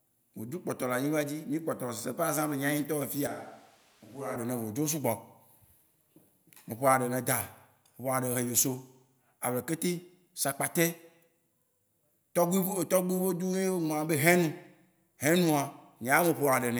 Vodu kpɔtɔ le anyigba dzi mí kpɔtɔ le sesem par exemple nye ŋutɔ tsã le fiya, me ƒo na ɖe ne vodu wó sugbɔ. Me ƒo na ɖe ne da, me ƒo na ɖe ne hebieso, aʋlekete. sakpatɛ, togbuivodu ɖe wó gblɔ na be hɛnu. Hɛnua, nya me ƒo na ɖe